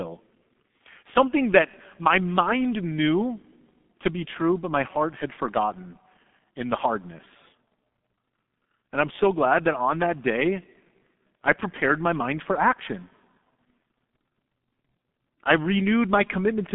will. Something that my mind knew to be true, but my heart had forgotten in the hardness. And I'm so glad that on that day, I prepared my mind for action. I renewed my commitment to